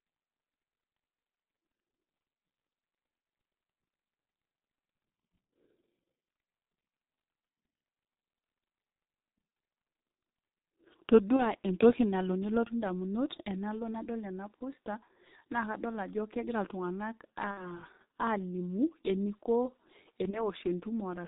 Todua etoki nalo nelotu damunot tenadol ena posta naa kadol ajo kegira iltunganak alimu eniko teneosh etumo